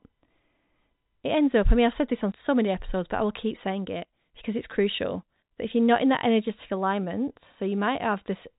it ends up, I mean, I've said this on so many episodes, but I will keep saying it because it's crucial that if you're not in that energetic alignment, so you might have this,